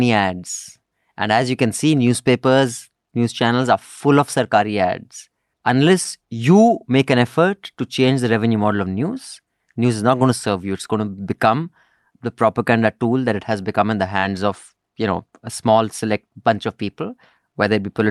any ads. And as you can see, newspapers, news channels are full of Sarkari ads. Unless you make an effort to change the revenue model of news, news is not going to serve you. It's going to become the propaganda tool that it has become in the hands of, you know, a small select bunch of people, whether it be political